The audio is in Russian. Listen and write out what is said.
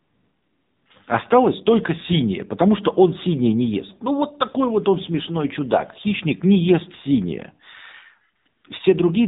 Осталось только синее, потому что он синее не ест. Ну вот такой вот он смешной чудак. Хищник не ест синее. Все другие